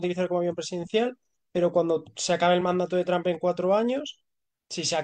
utilizar como avión presidencial, pero cuando se acabe el mandato de Trump en cuatro años, si se